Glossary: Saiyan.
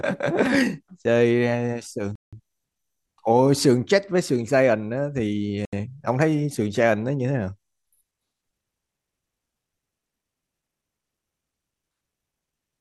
chơi ờ, sườn ôi sườn chết với sườn Saiyan á thì ông thấy sườn Saiyan nó như thế nào